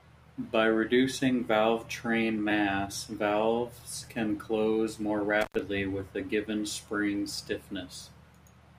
By reducing valvetrain mass, valves can close more rapidly with a given spring stiffness.